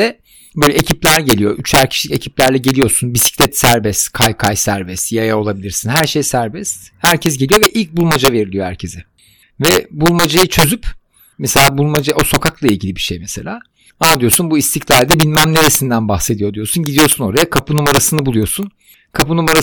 böyle ekipler geliyor. Üçer kişilik ekiplerle geliyorsun. Bisiklet serbest, kaykay serbest, yaya olabilirsin. Her şey serbest. Herkes geliyor ve ilk bulmaca veriliyor herkese. Ve bulmacayı çözüp mesela bulmaca o sokakla ilgili bir şey mesela. Aa diyorsun bu istiklalde bilmem neresinden bahsediyor diyorsun. Gidiyorsun oraya kapı numarasını buluyorsun. Kapı